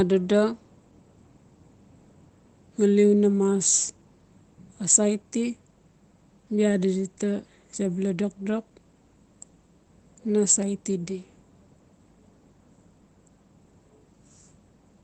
adodo ngali una mas asaiti bia si dita sebula dokdok na saiti di